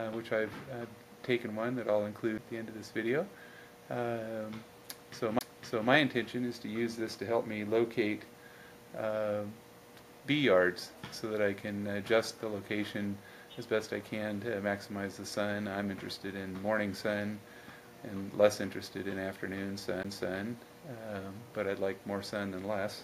which I've taken one that I'll include the end of this video. Um, so my intention is to use this to help me locate uh, bee yards so that I can adjust the location as best I can to maximize the sun. I'm interested in morning sun and less interested in afternoon sun, um, but I'd like more sun than less.